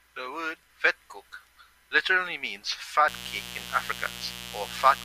The word "vetkoek" literally means "fat cake" in Afrikaans or "fat